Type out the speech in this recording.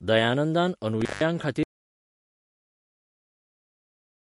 दयानंदान अनुयायांखातीर